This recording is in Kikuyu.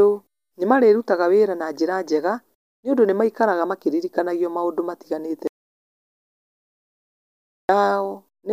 nĩmarĩrutaga wĩra na njĩra njega, nĩ ũndũ nĩ maikaraga makĩririkanio maũndũ matiganĩte Na nĩ